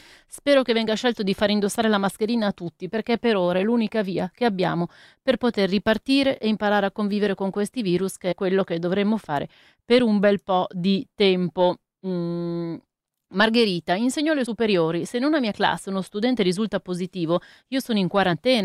Spero che venga scelto di far indossare la mascherina a tutti, perché per ora è l'unica via che abbiamo per poter ripartire e imparare a convivere con questi virus, che quello che dovremmo fare per un bel po' di tempo. Mm, Margherita insegnò le superiori. Se in una mia classe uno studente risulta positivo, io sono in quarantena